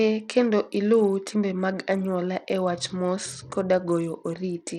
kendo iluw timbe mag anyuola e wach mos koda goyo oriti.